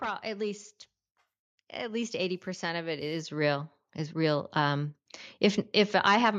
pro- at least at least 80% of it is real is real um, if if I haven't